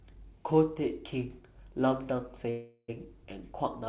Ko Teck Kin Lim Nang Seng and Kuak